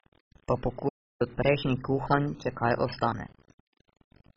Pa pokusit od prejšnjih kuhanj, če kaj ostane.